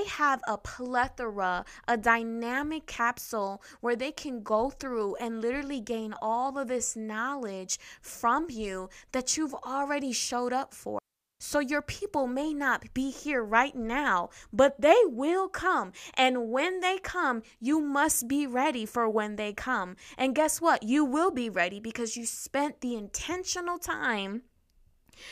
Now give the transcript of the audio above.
have a plethora a dynamic capsule where they can go through and literally gain all of this knowledge from you that you've already showed up for. So your people may not be here right now, but they will come. And when they come, you must be ready for when they come. And guess what? You will be ready because you spent the intentional time